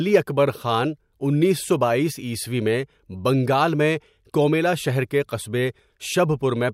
علی اکبر خان انیس سو بایس عیسوی میں بنگال میں کومیلا شہر کے قصبے شبھ پور میں